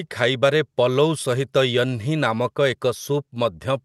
ଖାଇବାରେ ପଲଉ ସହିତ ୟହ୍ନି ନାମକ ଏକ ସୁପ୍ ମଧ୍ୟ